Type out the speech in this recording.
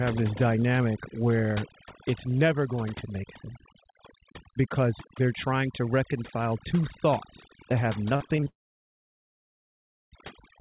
have this dynamic where it's never going to make sense because they're trying to reconcile two thoughts that have nothing